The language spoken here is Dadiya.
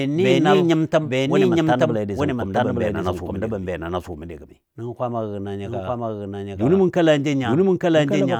ni nəl, be ni nyimtəm wʊni mə ta nəbɔle disɔ n kʊm nəbɔ be nən a sʊ məndi gəmitəm, nəngɔ Kwaammagɔ, gənanyo ka jʊni mʊ kelai jə nyan,